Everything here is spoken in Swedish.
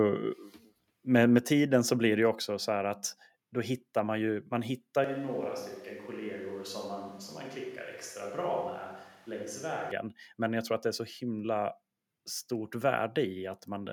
med, med tiden så blir det ju också så här att då hittar man ju, man hittar ju några stycken kollegor som man, som man klickar extra bra med längs vägen. Men jag tror att det är så himla stort värde i att, man,